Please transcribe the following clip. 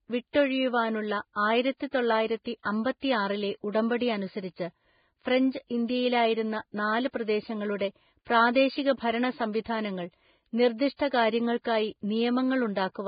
വിട്ടൊഴിയുവാനുള്ള ആയിരത്തിതൊള്ളയിരത്തി അമ്പതിആറിലെ ഉടമ്പടി അനുസരിച്ച്, ഫ്രഞ്ച് ഇന്ത്യയിലായിരുന്ന നാല് പ്രദേശങ്ങളുടെ പ്രാദേശികഭരണസംവിധാനങ്ങൾ, നിർദ്ദിഷ്ടകാര്യങ്ങൾക്കായി നിയമങ്ങൾ ഉണ്ടാക്കുവാൻ